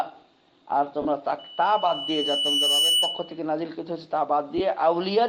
আর তোমরা তা বাদ দিয়ে যা তোমাদের রবের পক্ষ থেকে নাজিল করতে হয়েছে তা বাদ দিয়ে আউলিয়াদের